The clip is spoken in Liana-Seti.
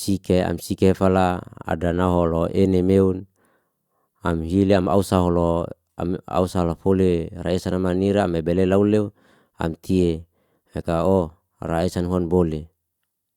amsiki amsiki fala adanau holo ene meon amhileam aosa holo am aosala fole re esa na mana ira me beleu lau loe amtie naka o raisan honbole